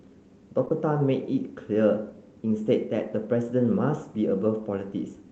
Doctor Tang made it clear instead that the president must be above politics